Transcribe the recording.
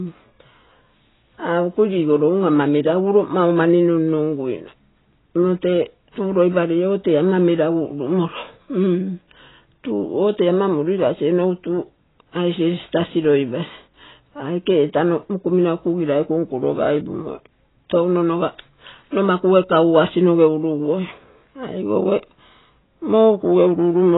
apokui ligoro um ama meraguro, maumani numnumguino. Mmo te tuu loipalei ogo te ama meragu urumoro m-tu ogo tee ama mulirasi enogu tu aisi gere sitasi loipasi. Aike etanomokuminau kugilai kumkulogaipumoi. Touno noga noma kuge kogugasinoge uruguoi. Aigouge mou kuge uru-uru